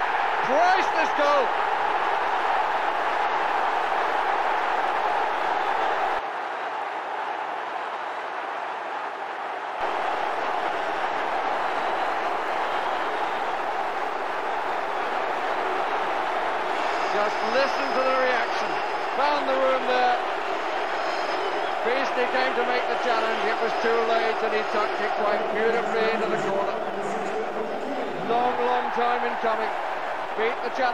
Christ! This goal! Just listen to the reaction. Found the room there. Beesley came to make the challenge. It was too late, and he tucked it quite beautifully into the corner. Long, long time in coming. Beat the